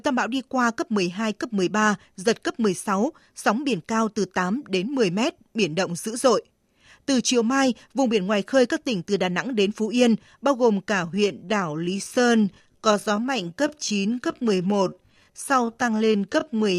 tâm bão đi qua cấp 12, cấp 13, giật cấp 16, sóng biển cao từ 8 đến 10 mét, biển động dữ dội. Từ chiều mai, vùng biển ngoài khơi các tỉnh từ Đà Nẵng đến Phú Yên, bao gồm cả huyện đảo Lý Sơn, có gió mạnh cấp 9, cấp 11, sau tăng lên cấp